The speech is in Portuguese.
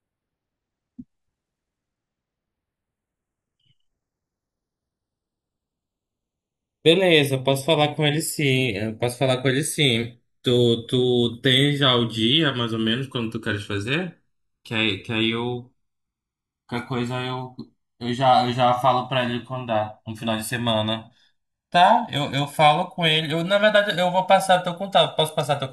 Beleza, eu posso falar com ele sim. Eu posso falar com ele sim. Tu, tu tem já o dia, mais ou menos, quando tu queres fazer? Que aí, que aí eu. Qualquer coisa eu, eu já, eu já falo pra ele quando dá, um final de semana. Tá, eu, eu falo com ele. Eu, na verdade, eu vou passar teu contato. Posso passar teu